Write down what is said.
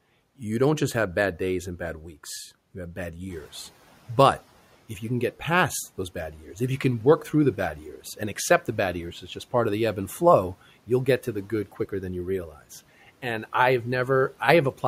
you don't just have bad days and bad weeks, you have bad years. But if you can get past those bad years, if you can work through the bad years and accept the bad years as just part of the ebb and flow, you'll get to the good quicker than you realize. And I've never, I have applied